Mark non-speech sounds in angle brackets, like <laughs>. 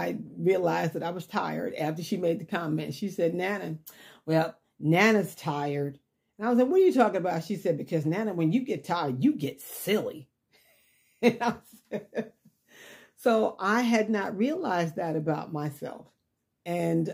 realized that I was tired after she made the comment. She said, Nana, well, Nana's tired. And I was like, what are you talking about? She said, because Nana, when you get tired, you get silly. <laughs> And I said, so I had not realized that about myself. And